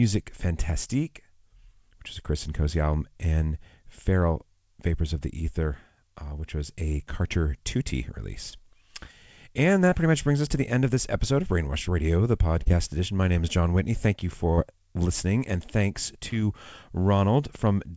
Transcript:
Music Fantastique, which is a Chris and Cosey album, and Feral Vapors of the Ether, uh, which was a Carter Tutti release. And that pretty much brings us to the end of this episode of Brainwashed Radio, the podcast edition. My name is Jon Whitney. Thank you for listening, and thanks to Ronald from